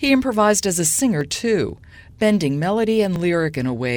He improvised as a singer, too, bending melody and lyric in a way